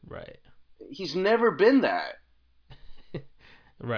Right. He's never been that. right.